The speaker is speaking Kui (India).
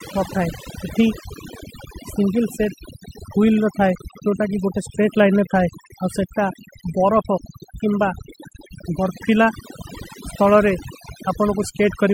ନଥାଈ। ଏଠୀ single set wheel ନଥାଈ ଚୋଟା। କୀ ଗୋଟେ ସ୍ଟ୍ରେଟ ଲାଇନ ନଥାଈ ଔର ସେଟ ତା ବରଫ ହୋ କିଂବା ବରଫିଲା। ସ୍ତଲରେଂ ଆପକୋ ସ୍କେଟ